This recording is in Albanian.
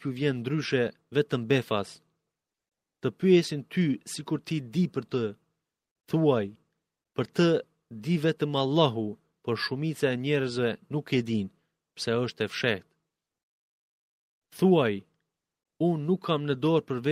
ju vjen ndryshe vetëm befas. Të pyesin ty si kur ti di për të, thuaj, për të di vetëm Allahu, për shumice e njerëzve nuk e din, pse është e fshekt. Thuaj, unë nuk kam në dorë për